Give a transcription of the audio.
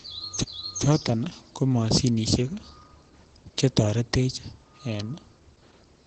choton ko mashinisiek Che toretech en